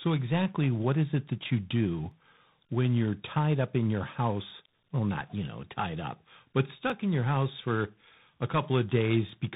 So, exactly what is it that you do when you're tied up in your house? Well, not, you know, tied up, but stuck in your house for a couple of days because